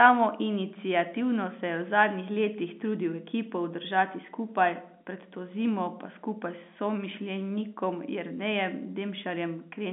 Samoiniciativno se je v zadnjih letih trudil ekipo obdržati skupaj, pred to zimo pa skupaj s somišljenikom Jernejem Demšarjem